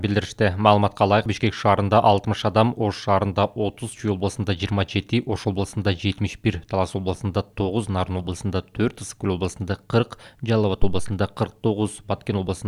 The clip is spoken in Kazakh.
білдірішті. Мәліматқа лайық Бишкек шарында 60 адам, Ош шарында 30, Чүй 27, Ош облысында 71, Талас облысында 9, Нарын облысында 4, Ысыкөл облысында 40, Жалават облысында 49, Баткен облысында